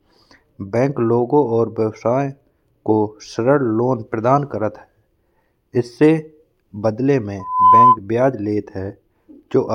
बैंक लोगों और व्यवसाय को स्थिरन लोन प्रदान करत है। इसके बदले में बैंक ब्याज लेत है, जो